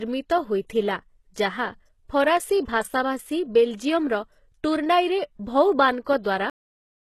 ନିର୍ମିତ ହୋଇଥିଲା, ଯାହା ଫରାସୀ ଭାଷାଭାଷୀ ବେଲଜିୟମ୍‌ର ଟୁର୍ଣ୍ଣାଇରେ ଭଉବାନ୍‌ଙ୍କ ଦ୍ୱାରା ପ୍ରତିଷ୍ଠିତ